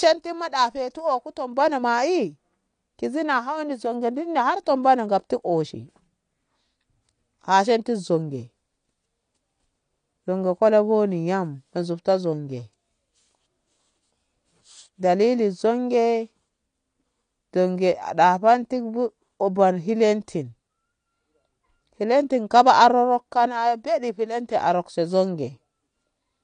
geshinti ma ɗafetu wokuto tombano ma'e ki zina hon zonge dinni har tom bano ngarti oshi hashenti zonge zonge kolaboni yam na zubta zonge dalili zonge zonge a ɗa fantibu oh bon hilanti hilantin kaba a rokkana beɗi filanti arokshe zonge.